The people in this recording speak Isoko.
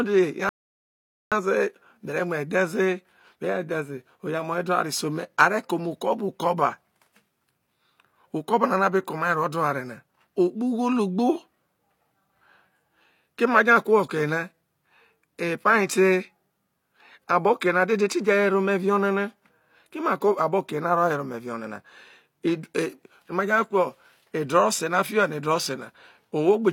sunday nyaze me re mu edheze me je edheze mọ ye de oware se ome a re kome uko ba ukoba, ukoba na be ko me ro de aware na o kpu ugho logbo. keme eme ma je ha ku ho okeye na epai te akpo oke ye na dede te je were ome vi onewa na keme akpo okeye na ro were ome, vi one na a je ha kuo edrose na fio na edrose owo ogbe